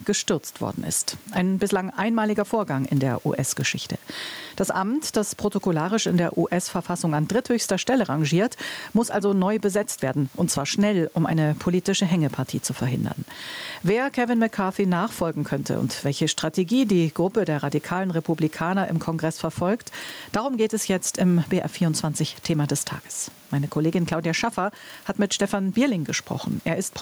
gestürzt worden ist. Ein bislang einmaliger Vorgang in der US-Geschichte. Das Amt, das protokollarisch in der US-Verfassung an dritthöchster Stelle rangiert, muss also neu besetzt werden, und zwar schnell, um eine politische Hängepartie zu verhindern. Wer Kevin McCarthy nachfolgen könnte und welche Strategie die Gruppe der radikalen Republikaner im Kongress verfolgt, darum geht es jetzt im BR4 Thema des Tages. Meine Kollegin Claudia Schaffer hat mit Stefan Bierling gesprochen. Er ist